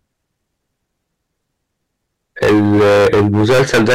ال- المسلسل ده